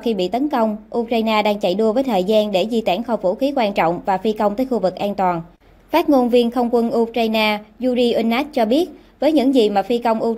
khi bị tấn công, Ukraine đang chạy đua với thời gian để di tản kho vũ khí quan trọng và phi công tới khu vực an toàn. Phát ngôn viên không quân Ukraine Yuri Unat cho biết, với những gì mà phi công